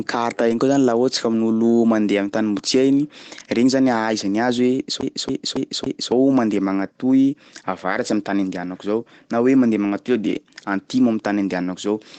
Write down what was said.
carte regny zany laha ohatsy ka amin'oloo mandeha am'tany mbo tsy hainy, regny zany ahaizany azy hoe zao mandeha magnatoy avaratsy am'tany andehanako zao na hoe mandeha magnatoy aho de antimo am'tany andehanako zao,